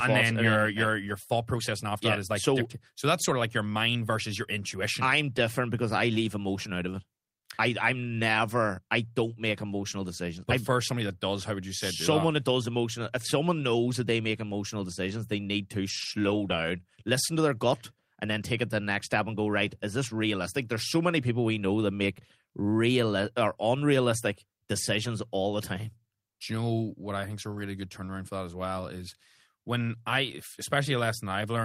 then and your then, your your thought process, and after that is like so. So that's sort of like your mind versus your intuition. I'm different because I leave emotion out of it. I I'm never I don't make emotional decisions. But I, first, somebody that does, how would you say? Do someone that? that does emotional. If someone knows that they make emotional decisions, they need to slow down, listen to their gut and then take it to the next step and go right is this realistic there's so many people we know that make real or unrealistic decisions all the time do you know what i think is a really good turnaround for that as well is when i especially a lesson i've learned